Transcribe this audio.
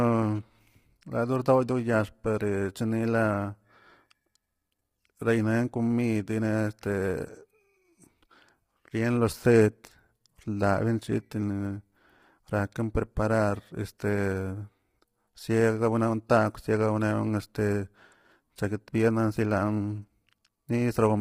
ladordoyaax rechinila, reyna komid este kien loset lavan chitene rakan preparar este siegbenawna tab siegbenawna este chaguetbiena de lam nisrawmiet